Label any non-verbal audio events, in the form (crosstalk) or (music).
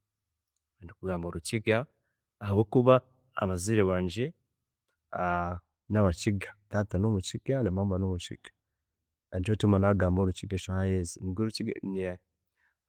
ndi kugamba orukiga ahabwokuba abazaire bangye (hesitation) nabakiga, taata nomukiga na maama nomukiga, nikyo kiratuma nagamba orukiga eshaaha egi, (hesitation) orukiga